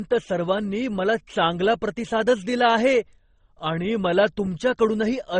सर्वांनी मला चांगला प्रतिसादच दिला आहे आणि मला तुमच्याकडूनही